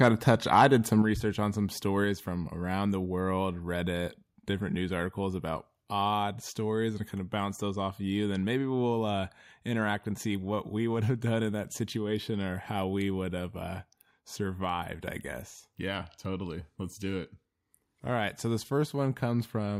kind of touch. I did some research on some stories from around the world, Reddit, different news articles about odd stories and kind of bounce those off of you, then maybe we'll uh, interact and see what we would have done in that situation or how we would have uh, survived, I guess. Yeah, totally. Let's do it. All right. So this first one comes from